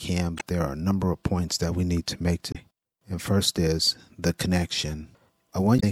can, but there are a number of points that we need to make today. And first is the connection. I want think